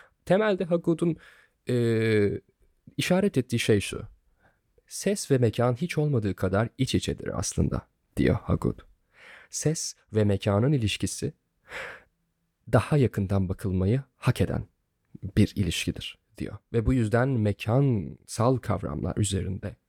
temelde Hagood'un e, işaret ettiği şey şu. Ses ve mekan hiç olmadığı kadar iç içedir aslında diyor Hagood. Ses ve mekanın ilişkisi daha yakından bakılmayı hak eden bir ilişkidir diyor. Ve bu yüzden mekansal kavramlar üzerinde